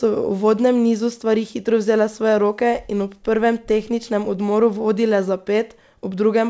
so v uvodnem nizu stvari hitro vzele v svoje roke in ob prvem tehničnem odmoru vodile za pet, ob drugem